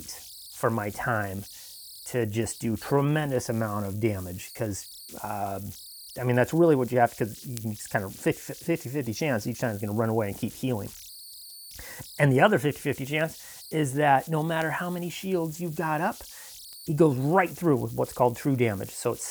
for my time to just do tremendous amount of damage because uh, um, I mean, that's really what you have because you can just kind of 50 50 chance each time is going to run away and keep healing. And the other 50 50 chance is that no matter how many shields you've got up, he goes right through with what's called true damage. So it